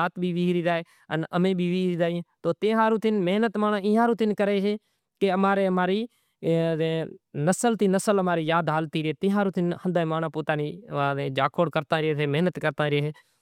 کریئیں تو نسل در نسل اماں ری یاد ہالتی